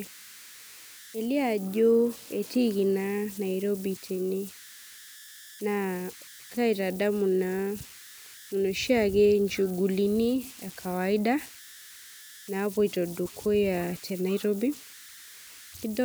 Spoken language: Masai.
elio ajo etiiki na nairobi tene na kaitadamu noshi nchugulini ekawaida napoito dukuya tenairobi idol